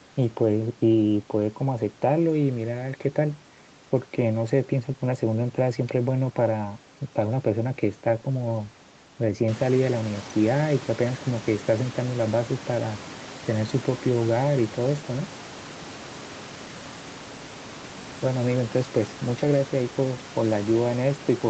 y pues y poder como aceptarlo y mirar a ver qué tal, porque no sé, pienso que una segunda entrada siempre es bueno para, para una persona que está como recién salida de la universidad y que apenas como que está sentando las bases para tener su propio hogar y todo esto, ¿no? Bueno, amigo, entonces, pues muchas gracias ahí por, por la ayuda en esto y por